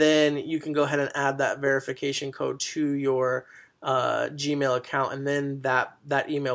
then you can go ahead and add that verification code to your uh, Gmail account. And then that, that email